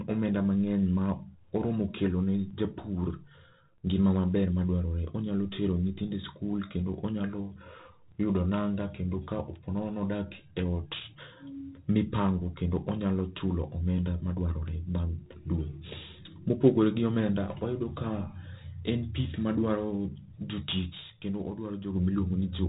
omenda mang'eny ma oromo kelo ne japur ngima maber madwarore. Onyalo tero nyithindo e skul kendo onyalo yudo nanga. Kendo ka po nono ni odak e ot mipango kendo onyalo chulo omenda madwarore bang' dwe. Mopogore gi omenda, oyudo ka en pith madwaro jotich. Kendo odwaro jogo miluongo ni jo